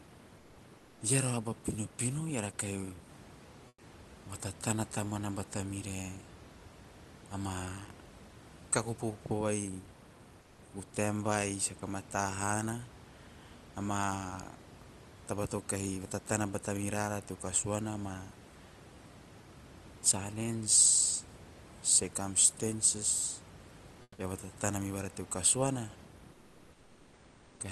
Eara o aba pinopino eara kahi vatatana tamuana bata mire ama kaku popo vai taem vai saka mata hana to kahi vatatana bata merarai teo kasuana ama challenge, circumstances, kahi vatatana mevara teo kasuana